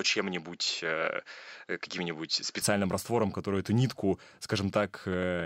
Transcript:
чем-нибудь, э, э, каким-нибудь специальным раствором, который эту нитку, скажем так, э,